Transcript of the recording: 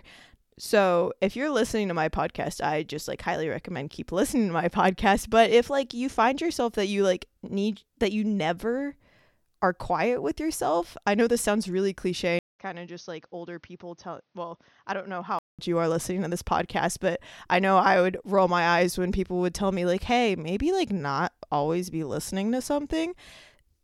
So, if you're listening to my podcast, I just like highly recommend keep listening to my podcast, but if like you find yourself that you like need that you never are quiet with yourself. I know this sounds really cliche and it's kind of just like older people tell well, I don't know how old you are listening to this podcast, but I know I would roll my eyes when people would tell me like, "Hey, maybe like not always be listening to something."